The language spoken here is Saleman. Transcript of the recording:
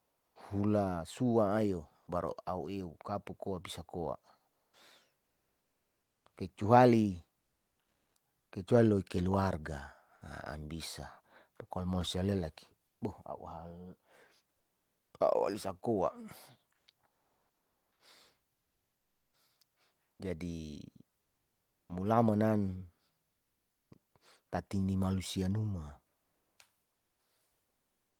Hula sua ayo baru a'u eukapo koa bisa koa kecuali loi keluarga han bias kalo mausia lelaki boh a'u alisa koa jadi mulaman tati ni malusia numa